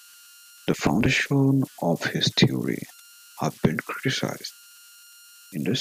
The foundations of his theory have been criticised in the